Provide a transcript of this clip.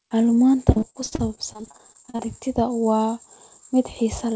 Macluumaadka ku saabsan arrintan waa mid xasaasi